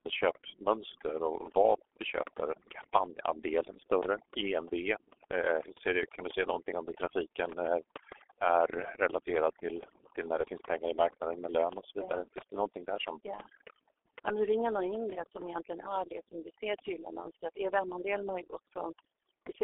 köpmönster och vad vi köper? Kampanjandelen större, EMV, eh, ser, kan du säga någonting om hur trafiken är, är relaterad till, till när det finns pengar i marknaden med lön och så vidare? Ja. Finns det någonting där som yeah men nu ringar nog in det som egentligen är det som vi ser tydliga mönstret. EVM-andelen har ju gått från, det ser